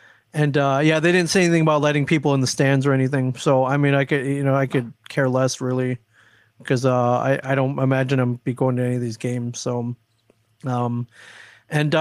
and uh, yeah, they didn't say anything about letting people in the stands or anything. So I mean, I could you know I could care less really because uh, I I don't imagine I'm be going to any of these games. So, um, and